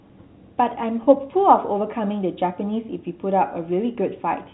but I'm hopeful of overcoming the Japanese if we put up a really good fight